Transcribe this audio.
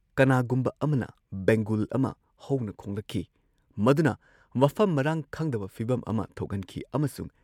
ꯀꯅꯥꯒꯨꯝꯕ ꯑꯃꯅ ꯕꯦꯡꯒꯨꯜ ꯑꯃ ꯍꯧꯅ ꯈꯣꯡꯂꯛꯈꯤ, ꯃꯗꯨꯅ ꯃꯐꯝ ꯃꯔꯥꯡ ꯈꯪꯗꯕ ꯐꯤꯚꯝ ꯑꯃ ꯊꯣꯛꯍꯟꯈꯤ ꯑꯃꯁꯨꯡ